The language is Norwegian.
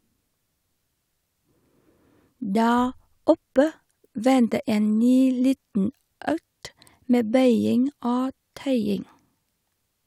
Der oppe venter en ny liten økt med bøying og tøying.